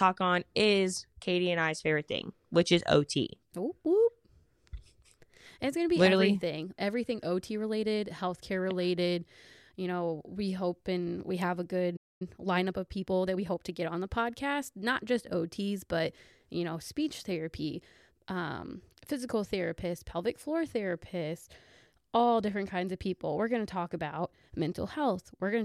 talk on is Katie and I's favorite thing, which is OT. Whoop, It's gonna be literally. everything, everything OT related, healthcare related you know, we hope and we have a good lineup of people that we hope to get on the podcast, not just OTs, but, you know, speech therapy, um, physical therapists, pelvic floor therapists, all different kinds of people. We're going to talk about mental health. We're going